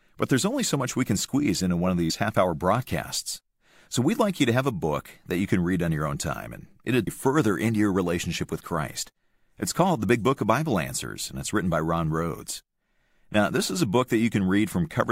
But there's only so much we can squeeze into one of these half hour broadcasts. So we'd like you to have a book that you can read on your own time, and it'd you further into your relationship with Christ. It's called The Big Book of Bible Answers, and it's written by Ron Rhodes. Now, this is a book that you can read from cover